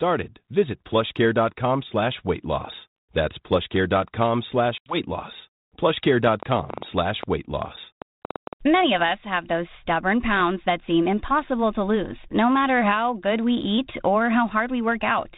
started, visit plushcare.com slash weight loss. That's plushcare.com slash weight loss. Plushcare.com slash weight loss. Many of us have those stubborn pounds that seem impossible to lose, no matter how good we eat or how hard we work out.